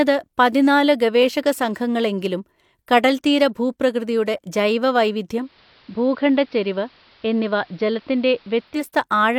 പതിനാല് ഗവേഷക സംഘങ്ങളെങ്കിലും കടൽത്തീരഭൂപ്രകൃതിയുടെ ജൈവവൈവിധ്യം, ഭൂഖണ്ഡച്ചരിവ് എന്നിവ ജലത്തിന്‍റെ വ്യത്യസ്ത